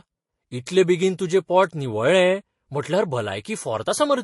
इतलें बेगीन तुजें पोट निवळ्ळें म्हटल्यार भलायकी फॉर्त आसा मरे